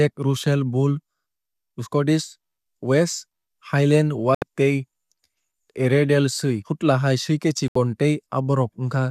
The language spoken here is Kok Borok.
russell bull scottish west highland white tei airedale swui. Futla hai swui khe chikon tei aborok wngkha